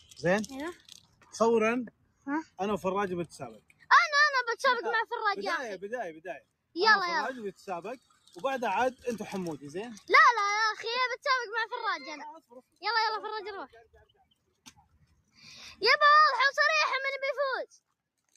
زين؟ ايوه فورا ها؟ انا وفراج بنتسابق انا انا بتسابق مع فراج بدايه بدايه بدايه يلا يلا فراج بيتسابق وبعدها عاد انت وحمودي زين؟ لا لا يا اخي بتسابق مع فراج انا يلا يلا فراج روح يبا واضحه وصريحه من بيفوز